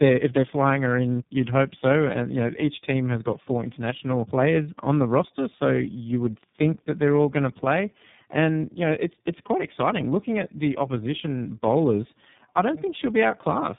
they're if they're flying her in, you'd hope so. And you know, each team has got four international players on the roster, so you would think that they're all going to play. And you know, it's it's quite exciting looking at the opposition bowlers. I don't think she'll be outclassed.